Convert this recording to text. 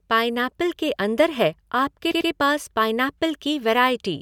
Pineapple के अंदर है, आपके पास, पाइनऐप्पल की वैरायटी।